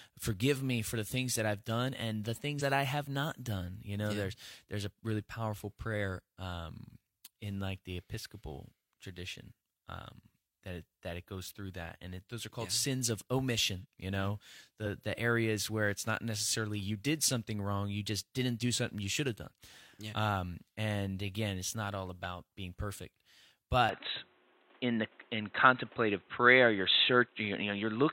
forgive me for the things that I've done and the things that I have not done. You know, yeah. there's there's a really powerful prayer um, in like the Episcopal tradition um, that it, that it goes through that, and it, those are called yeah. sins of omission. You know, the the areas where it's not necessarily you did something wrong, you just didn't do something you should have done. Yeah. Um, and again, it's not all about being perfect, but in the in contemplative prayer, you're searching. You know, you're looking